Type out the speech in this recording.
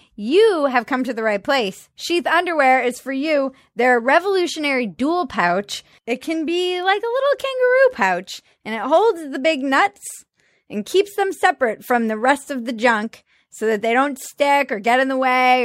you have come to the right place. Sheath underwear is for you. They're a revolutionary dual pouch. It can be like a little kangaroo pouch, and it holds the big nuts and keeps them separate from the rest of the junk so that they don't stick or get in the way